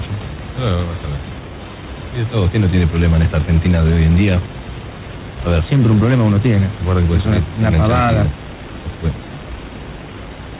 No, no pasa nada. Y de todo, ¿quién no tiene problema en esta Argentina de hoy en día? A ver. Siempre un problema uno tiene. Guarden una, una,